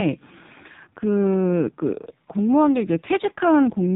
그, 그, 공무원들, 이게 퇴직한